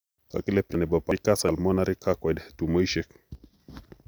Kikele precursor nebo pulmonary carcoid tumoisiek